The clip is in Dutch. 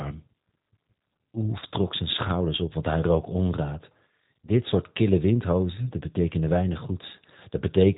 warm. Oef trok zijn schouders op, want hij rook onraad. Dit soort kille windhozen, dat betekende weinig goeds. Dat betekende